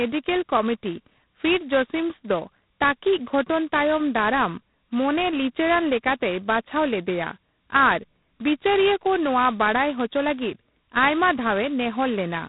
medical committee Fitzsimmons ᱫᱚ ᱛᱟᱹᱠᱤᱡ ᱜᱷᱚᱴᱚᱱ ᱛᱟᱭᱚᱢ ᱫᱟᱨᱟᱢ ᱢᱚᱱᱮ ᱞᱤᱪᱟᱹᱲᱟᱱ ᱞᱮᱠᱟᱛᱮᱭ ᱵᱟᱪᱷᱟᱣ ᱞᱮᱫᱮᱭᱟ ᱟᱨ ᱵᱤᱪᱟᱹᱨᱤᱭᱟᱹ ᱠᱚ ᱱᱚᱣᱟ ᱵᱟᱰᱟᱭ ᱦᱚᱪᱚ ᱞᱟᱹᱜᱤᱫ ᱟᱭᱢᱟ ᱫᱷᱟᱣ ᱮ ᱱᱮᱦᱚᱨ ᱞᱮᱱᱟ